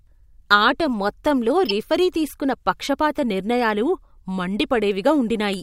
ఆట మొత్తంలో రిఫరీ తీసుకున్న పక్షపాత నిర్ణయాలు మండిపడేవిగా ఉండినాయి.